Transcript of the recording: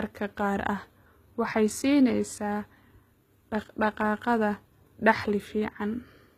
gaar ah waxay siinaysaa dhaq-dhaqaaqa dakhli fiican.